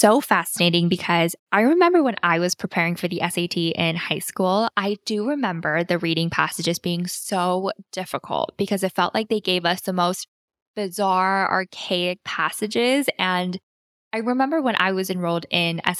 fascinating because I remember when I was preparing for the SAT in high school, I do remember the reading passages being so difficult because it felt like they gave us the most bizarre, archaic passages. And I remember when I was enrolled in